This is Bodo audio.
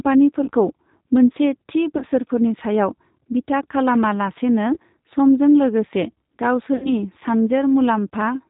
कम्पानिफोरखौ मोनसे थि बोसोरफोरनि सायाव बिथा खालामा लासैनो समजों लोगोसे गावसोरनि सानजेर मुलाम्फा